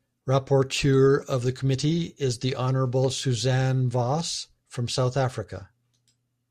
Rapporteur of the Committee is the Honorable Suzanne Vos from South Africa.